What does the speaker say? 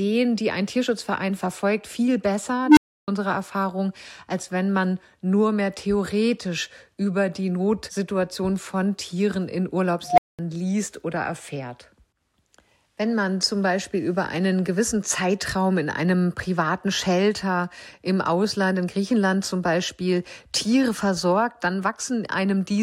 Ideen, die ein Tierschutzverein verfolgt, viel besser, unsere Erfahrung, als wenn man nur mehr theoretisch über die Notsituation von Tieren in Urlaubsländern liest oder erfährt. Wenn man zum Beispiel über einen gewissen Zeitraum in einem privaten Shelter im Ausland, in Griechenland zum Beispiel, Tiere versorgt, dann wachsen einem diese